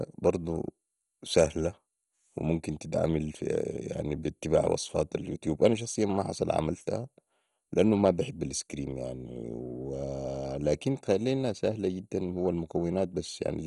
برضو ساهله وممكن تتعمل في بي اتباع وصفات من اليوتيوب أنا شخصيا ماحصل عملتها لأنو مابحب الآيس كريم يعني لاكن اتخيل لي انها ساهله جدا هو المكونات بس الزول